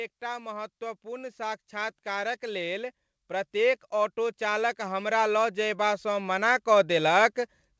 एकटा महत्वपूर्ण साक्षात्कारक लेल प्रत्येक ऑटो चालक हमरा लऽ जएबासँ मना कऽ देलक